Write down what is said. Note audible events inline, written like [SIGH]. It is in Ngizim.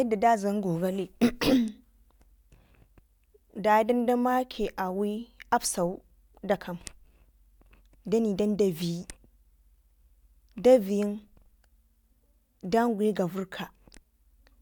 yadda dadlam gogale [NOISE] daya dan da makɘ awai absawu danai dan da viyyi da viyyin dangwai ga vɘrrka